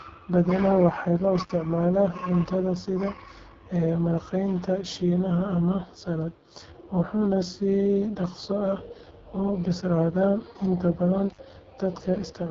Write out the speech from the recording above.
tallaalada iyo baaritaanada joogtada ah